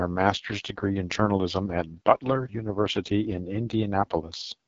her Master's degree in Journalism at Butler University in Indianapolis.